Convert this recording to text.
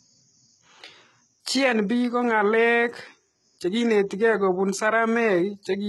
GNB ko ng'alek chekinetikei kopun saramek